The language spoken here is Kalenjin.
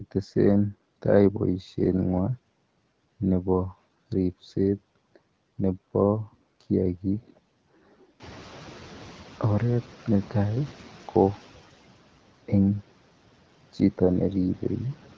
teseen tai boisiet nywaany nebo ripseet nebo kiagik oret netai ko eng chitoo ne ribee